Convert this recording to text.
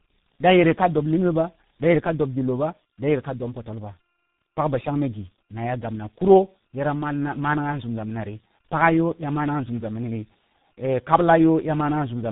da yere ka dob limbi ba da yer ka dob gillo ba da yere ka dob npotol ba pag ba shangme ghi na ya gabna kure yara mal na manang ah nzumza mini ni kabla yoh ya mannang ah nzumza